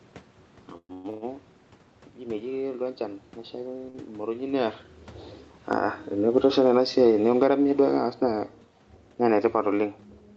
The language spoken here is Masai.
Amu ji meji kelotu enchan neshaiki imotonyik neer, ah teneeku itesheta enasiai teneku igaramia duo ake aas naa enetipat oleng.